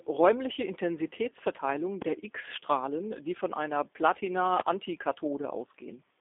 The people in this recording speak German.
"Räumliche Intensitätsverteilung der X-Strahlen, die von einer Platina-Antikathode ausgehen".